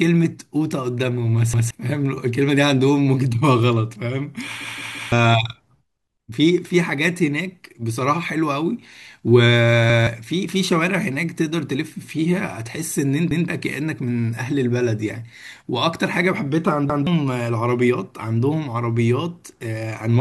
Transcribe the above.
كلمة قوطة قدامهم مثلا فاهم الكلمة دي عندهم ممكن تبقى غلط فاهم آه، في في حاجات هناك بصراحة حلوة قوي وفي في شوارع هناك تقدر تلف فيها هتحس ان انت كأنك من اهل البلد يعني واكتر حاجة حبيتها عندهم آه، العربيات عندهم عربيات آه، انواع